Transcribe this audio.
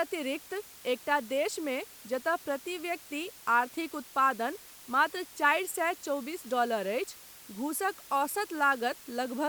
अतिरिक्त एकटा देशमे जतय प्रति व्यक्ति आर्थिक उत्पादन मात्र चारि सए चौबीस डॉलर अछि, घूसक औसत लागत लगभग